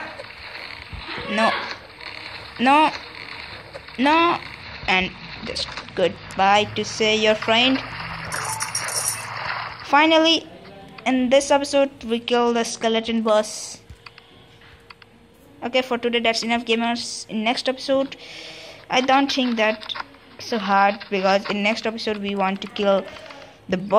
no no no and just goodbye to say your friend finally in this episode we kill the skeleton boss okay for today that's enough gamers in next episode i don't think that so hard because in next episode we want to kill the